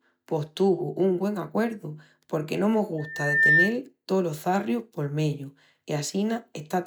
pos tuvu un güen acuerdu porque no mos gusta de tenel tolos çarrius pol meyu i assina está